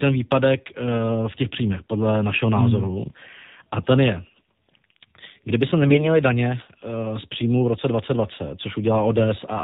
ten výpadek eh, v těch příjmech, podle našeho hmm. názoru. Hmm. A ten je, kdyby se neměnily daně eh, z příjmu v roce 2020, což udělá ODS a